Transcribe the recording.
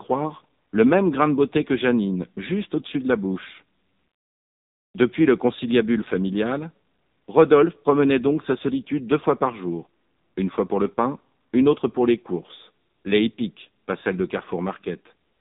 croire, le même grain de beauté que Janine, juste au-dessus de la bouche. Depuis le conciliabule familial, Rodolphe promenait donc sa solitude deux fois par jour, une fois pour le pain, une autre pour les courses, les épiques, pas celles de Carrefour Market.